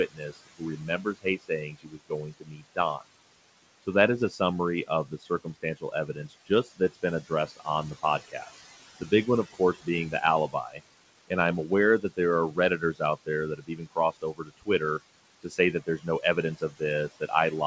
witness who remembers Hae saying she was going to meet Don. So that is a summary of the circumstantial evidence just that's been addressed on the podcast. The big one, of course, being the alibi, and I'm aware that there are Redditors out there that have even crossed over to Twitter to say that there's no evidence of this, that I lied,